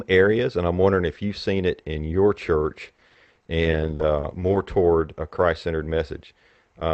areas, and I'm wondering if you've seen it in your church, and uh, more toward a Christ-centered message.